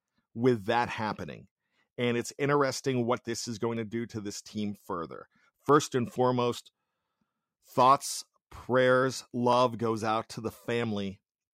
with that happening. And it's interesting what this is going to do to this team further. First and foremost, thoughts prayers, love goes out to the family